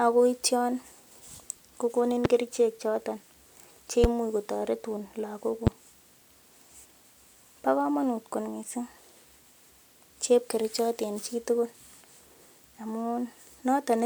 akoit yon kokonin kerchek choton cheimuch kotoretun lakok kuk bo komonut kot mising chepkerchot eng chitugul amun noton